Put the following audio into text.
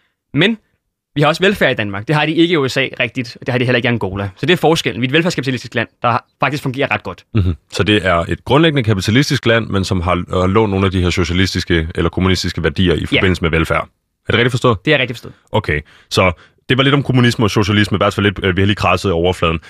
Men vi har også velfærd i Danmark. Det har de ikke i USA rigtigt, og det har de heller ikke i Angola. Så det er forskellen. Vi er et velfærdskapitalistisk land, der faktisk fungerer ret godt. Mm-hmm. Så det er et grundlæggende kapitalistisk land, men som har, øh, har lånt nogle af de her socialistiske eller kommunistiske værdier i forbindelse ja. med velfærd. Er det rigtigt forstået? Det er rigtigt forstået. Okay, så det var lidt om kommunisme og socialisme, i hvert fald lidt, øh, vi har lige krasset overfladen.